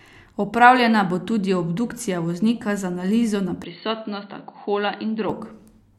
Opravljena bo tudi obdukcija voznika z analizo na prisotnost alkohola in drog.